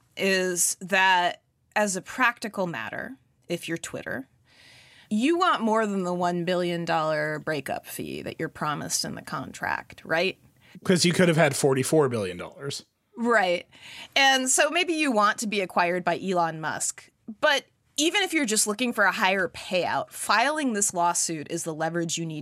is that as a practical matter, if you're Twitter, you want more than the 1 billion dollar breakup fee that you're promised in the contract, right? Cuz you could have had 44 billion dollars. Right. And so maybe you want to be acquired by Elon Musk, but even if you're just looking for a higher payout, filing this lawsuit is the leverage you need